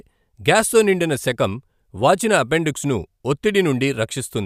గ్యాస్తో నిండిన సెకమ్, వాచిన అపెండిక్స్ను ఒత్తిడి నుండి రక్షిస్తుంది.